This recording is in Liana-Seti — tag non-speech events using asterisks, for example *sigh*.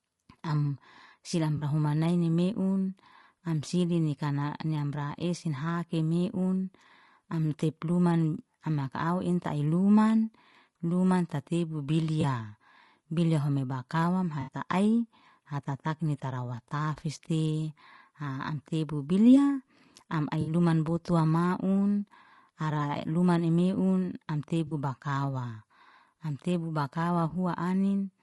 am silamra humanaini meun, am side nikan *hesitation* amra esen hakem meun, am tep, am haka au inta ai luman, luman tatebu beliya, beliya home bakawam hata ai hata takni tara watafiste *hesitation* am tebu biliya, am ai luman botuwa maun hara luman imeun, am tebu bakawa, am tebu bakawa hua anin.